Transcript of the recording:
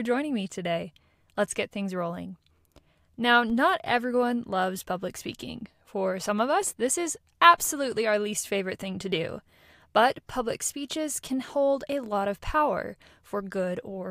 joining me today. Let's get things rolling. Now, not everyone loves public speaking. For some of us, this is absolutely our least favorite thing to do. But public speeches can hold a lot of power, for good or